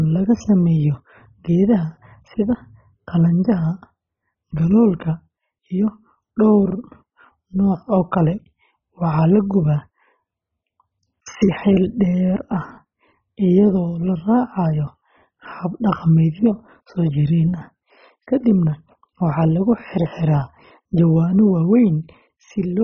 laga sameeyo geedaha sida qalanjaha, galoolka, iyo dhowr nooc oo kale, waxaa la gubaa si xeel dheer ah iyadoo la raacayo hab dhaqameedyo soo jireen ah, kadibna waxaa lagu xirxiraa jawaano waaweyn si loo